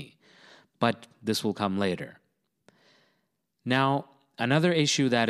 but this will come later. Now, another issue that